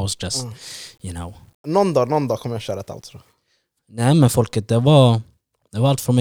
was just, mm. you know. Någon dag, någon dag kommer jag köra ett outro. Nej men folket, det var, det var allt från mig